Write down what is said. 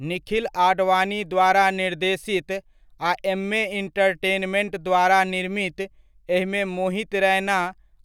निखिल आडवाणी द्वारा निर्देशित आ एम्मे एंटरटेनमेंट द्वारा निर्मित, एहिमे मोहित रैना